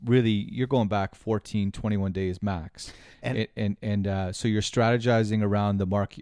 really you're going back 14 21 days max and it, and and uh, so you're strategizing around the market